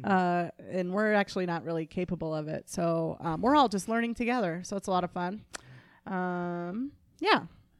Mm-hmm. Uh, and we're actually not really capable of it. So um, we're all just learning together. So it's a lot of fun. Um, yeah.